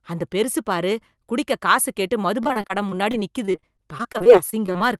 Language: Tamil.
அந்த பெருசு பாரு, குடிக்க காசு கேட்டு மதுபான கட முன்னாடி நிக்கிது, பாக்கவே அசிங்கமா